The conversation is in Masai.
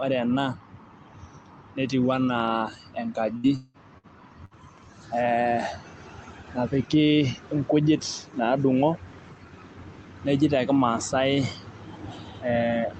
ore ena netiu anaa enkaji.ee napiki inkujit naadungo, neji te kimaasai